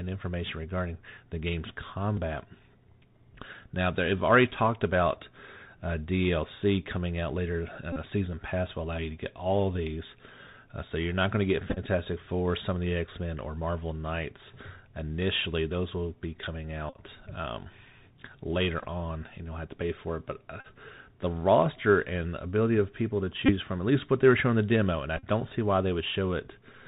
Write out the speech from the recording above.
and information regarding the game's combat. Now, they've already talked about uh, DLC coming out later, and a season pass will allow you to get all these. Uh, so you're not going to get Fantastic Four, some of the X Men, or Marvel Knights initially. Those will be coming out um, later on, and you'll have to pay for it. But uh, the roster and ability of people to choose from, at least what they were showing the demo, and I don't see why they would show it